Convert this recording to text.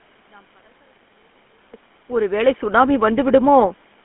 நாம் கடற்கரைக்கு போகும் போது ஒருவேளை சுனாமி வந்துவிடுமோ..